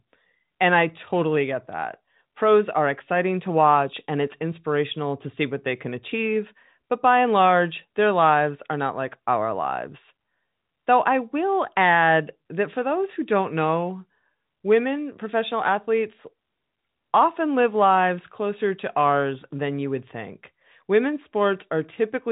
And I totally get that. Pros are exciting to watch and it's inspirational to see what they can achieve, but by and large, their lives are not like our lives. Though I will add that for those who don't know, women professional athletes often live lives closer to ours than you would think. Women's sports are typically